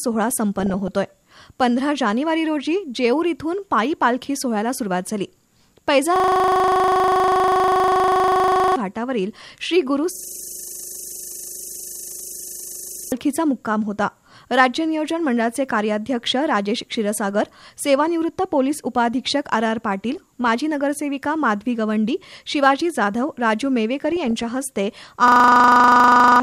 सोहळा संपन्न होतोय पंधरा जानेवारी रोजी जेऊर इथून पायी पालखी सोहळ्याला सुरुवात झाली पैजारवाडीहून घाटावरील श्री गुरु पालखीचा मुक्काम होता राज्य नियोजन मंडळाचे कार्याध्यक्ष राजेश क्षीरसागर सेवानिवृत्त पोलीस उपाधीक्षक आर आर पाटील माजी नगरसेविका माधवी गवंडी शिवाजी जाधव राजू मेवेकरी यांच्या हस्ते आज